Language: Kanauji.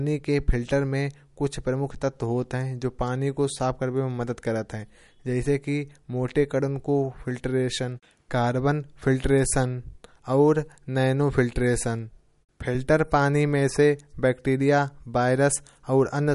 पानी के फ़िल्टर में कुछ प्रमुख तत्व होते हैं जो पानी को साफ़ करने में मदद करते हैं। जैसे कि मोटे कण कार्बन फ़िल्ट्रेशन और नैनो फ़िल्ट्रेशन। फ़िल्टर पानी में से बैक्टीरिया वायरस और अन्य